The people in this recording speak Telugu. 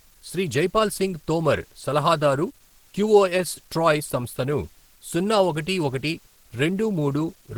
శ్రీ జైపాల్ సింగ్ తోమర్, సలహాదారు క్యూఓఎస్ ట్రాయ్ సంస్థను సున్నా ఒకటి ఒకటి రెండు మూడు